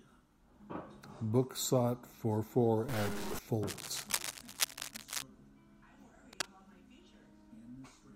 Book sot for four at Fowlkes